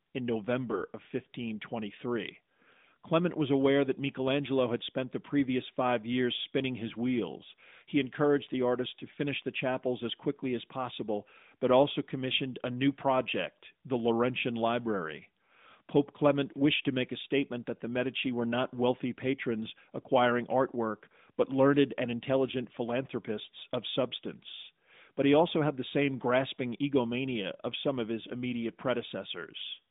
in November of 1523. Clement was aware that Michelangelo had spent the previous five years spinning his wheels. He encouraged the artist to finish the chapels as quickly as possible, but also commissioned a new project, the Laurentian Library. Pope Clement wished to make a statement that the Medici were not wealthy patrons acquiring artwork, but learned and intelligent philanthropists of substance. But he also had the same grasping egomania of some of his immediate predecessors.